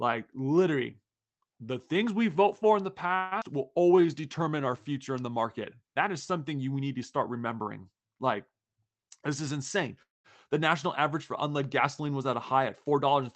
Like literally, the things we vote for in the past will always determine our future in the market. That is something you need to start remembering. Like, this is insane. The national average for unleaded gasoline was at a high at $4.56